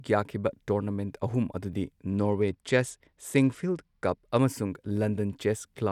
ꯌꯥꯈꯤꯕ tournament ꯑꯍꯨꯝ ꯑꯗꯨꯗꯤ Norway chess, Sinquefield cup, ꯑꯃꯁꯨꯡ ꯂꯟꯗꯟ ꯆꯦꯁ